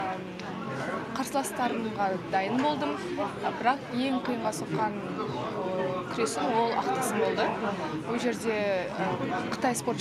қарсыластарымға дайын болдым бірақ ең қиынға соққан күресім ол ақтасын болды ол жерде қытай